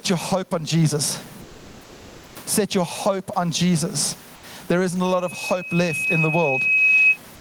your hope on Jesus. Set your hope on Jesus. There isn't a lot of hope left in the world,